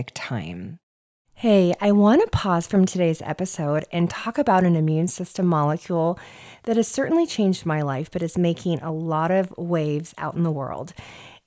time. Hey, I want to pause from today's episode and talk about an immune system molecule that has certainly changed my life, but is making a lot of waves out in the world.